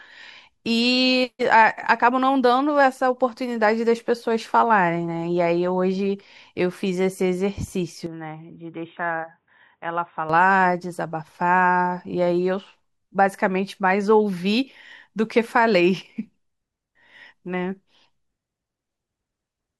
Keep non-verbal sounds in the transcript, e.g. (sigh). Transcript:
E a- acabam não dando essa oportunidade das pessoas falarem, né? E aí hoje eu fiz esse exercício, né? De deixar ela falar, desabafar. E aí eu basicamente mais ouvi do que falei, (laughs) né?